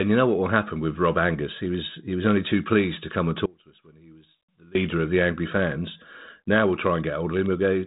and you know what will happen with Rob Angus? He was he was only too pleased to come and talk leader of the angry fans. Now we'll try and get hold of him. We'll go.